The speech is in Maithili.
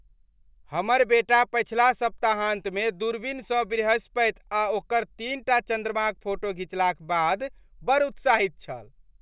हमर बेटा पछिला सप्ताहान्तमे दूरबीनसँ बृहस्पति आ ओकर तीनटा चन्द्रमाक फोटो घिचलाक बाद बड़ उत्साहित छल।